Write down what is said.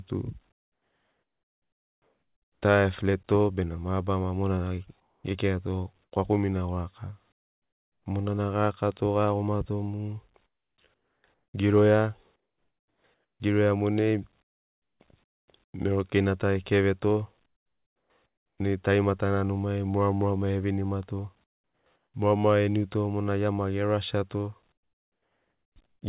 tu taia e fletito bena mabarama monana ge kirato kwkumina go raka. Monana ga rakato ga iagomato mu giroia monai mero keina ta e keveto monai tarimata na numai muramura e vinimato muramura e niuto monai gia ma ge rashiato